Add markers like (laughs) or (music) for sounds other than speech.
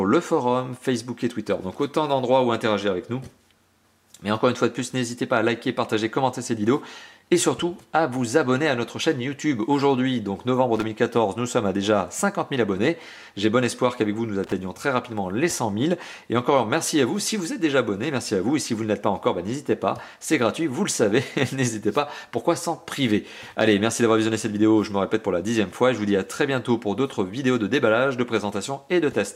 le forum, Facebook et Twitter. Donc autant d'endroits où interagir avec nous. Mais encore une fois de plus, n'hésitez pas à liker, partager, commenter cette vidéo et surtout à vous abonner à notre chaîne YouTube. Aujourd'hui, donc novembre 2014, nous sommes à déjà 50 000 abonnés. J'ai bon espoir qu'avec vous, nous atteignions très rapidement les 100 000. Et encore merci à vous. Si vous êtes déjà abonné, merci à vous. Et si vous ne l'êtes pas encore, bah, n'hésitez pas. C'est gratuit, vous le savez. (laughs) n'hésitez pas. Pourquoi s'en priver Allez, merci d'avoir visionné cette vidéo. Je me répète pour la dixième fois. Je vous dis à très bientôt pour d'autres vidéos de déballage, de présentation et de test.